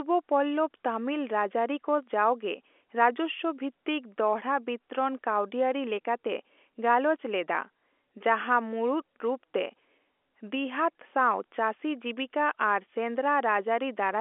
ᱯᱩᱨᱵᱼᱯᱚᱞᱞᱚᱣ ᱛᱚᱢᱤᱞ ᱨᱟᱡᱽᱭᱟᱹᱨᱤ ᱠᱚ ᱡᱟᱣᱜᱮ ᱨᱟᱡᱚᱥᱣᱚᱼᱵᱷᱤᱛᱤᱠ ᱫᱚᱦᱲᱟᱵᱤᱛᱨᱚᱱ ᱠᱟᱹᱣᱰᱤᱭᱟᱹᱨᱤ ᱞᱮᱠᱟᱛᱮ ᱜᱟᱞᱚᱪ ᱞᱮᱫ ᱟ, ᱡᱟᱦᱟᱸ ᱢᱩᱬᱩᱛ ᱨᱩᱯ ᱛᱮ ᱫᱤᱦᱟᱹᱛᱼᱥᱟᱣᱼᱪᱟᱹᱥᱤ ᱡᱤᱣᱤᱠᱟᱹ ᱟᱨ ᱥᱮᱱᱫᱽᱨᱟ ᱨᱟᱡᱽᱭᱟᱨᱤ ᱫᱟᱨᱟᱭ